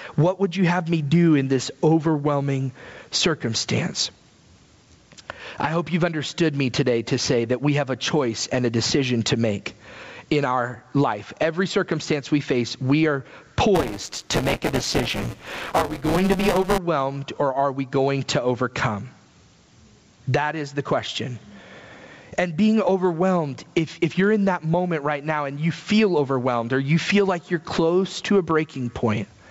what would you have me do in this overwhelming circumstance? I hope you've understood me today to say that we have a choice and a decision to make in our life. Every circumstance we face, we are poised to make a decision are we going to be overwhelmed or are we going to overcome? That is the question. And being overwhelmed, if, if you're in that moment right now and you feel overwhelmed or you feel like you're close to a breaking point,